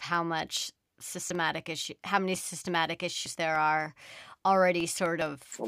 how much systematic issue how many systematic issues there are already sort of Absolutely.